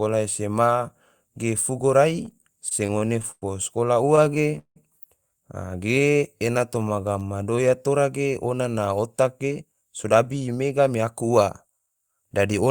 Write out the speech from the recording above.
sma ge fugo rai, se ngone so skola ua ge, a ge ena toma gam ma doya tora ge ona na otak ge sodabi mega me aku ua, dadi